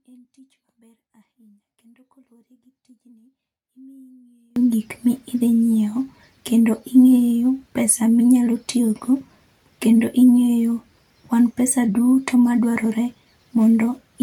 en tich maber ahinya kendo koluwore gi tijni ing'iyo gik midhi nyiewo kendo ing'iyo pesa minyalo tiyo go kendo ing'iyo kwan pesa duto madwarore mondo